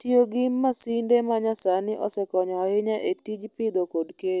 Tiyo gi masinde ma nyasani osekonyo ahinya e tij pidho kod keyo.